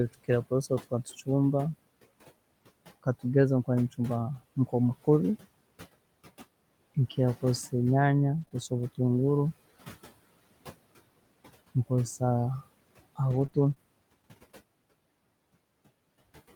ebitukira kukozesa obutukuba nitucuumba, katugeze obu nkuba nincuumba nka omukubi, nkira kukozesa enyaanya nkozesa obutunguru, nkozesa awutu,